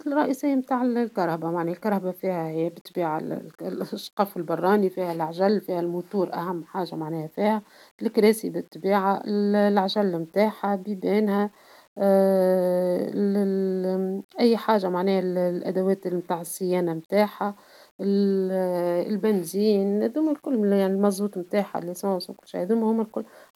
الرئيسية بنتاع السيارة ، بالطبيعة الشقق البراني ، فيها العجل ، فيها المحرك معناها أهم حاجة معناها فيها ، العجل نتاعها ، بيبانها ، أي حاجة معناها الأدوات نتاع الصيانة نتاعها ، البنزين هذوما الكل المازوت نتاعها ، ليسانس وكل شيء ، هذوما الكل